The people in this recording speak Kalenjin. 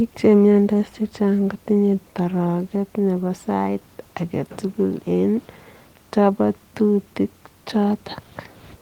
chemnyandos chechang kotinye toroget nepoo sait age tugul eng topotutik chotok